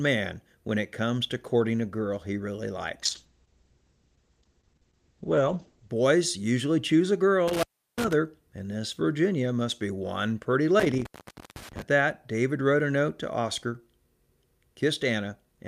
man when it comes to courting a girl he really likes. Well, boys usually choose a girl mother, and this Virginia must be one pretty lady at that, David wrote a note to Oscar, kissed Anna,